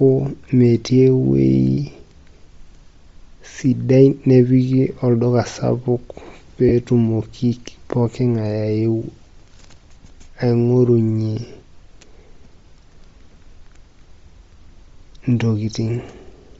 metii ewei sidai nipiki olduka sapuk petumoki pooking'ae aeu aing'orunye intokiting'.